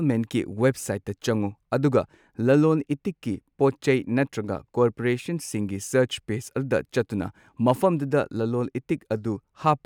ꯒꯚꯔꯃꯦꯟꯠꯀꯤ ꯋꯦꯕꯁꯥꯏꯠꯇ ꯆꯪꯎ ꯑꯗꯨꯒ ꯂꯂꯣꯟ ꯏꯇꯤꯛꯀꯤ ꯄꯣꯠꯆꯩ ꯅꯠꯇ꯭ꯔꯒ ꯀꯣꯔꯄꯣꯔꯦꯁꯟꯁꯤꯡꯒꯤ ꯁꯥꯔꯆ ꯄꯦꯖ ꯑꯗꯨꯗ ꯆꯠꯇꯨꯅ ꯃꯐꯝꯗꯨꯗ ꯂꯂꯣꯟ ꯏꯇꯤꯛ ꯑꯗꯨ ꯍꯥꯞꯄꯔ